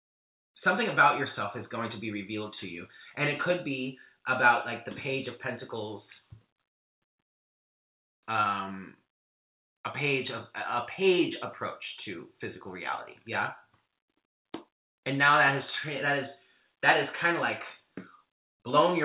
Something about yourself is going to be revealed to you, and it could be about like the Page of Pentacles, um, a page of a page approach to physical reality, yeah. And now that has that is that is kind of like blown your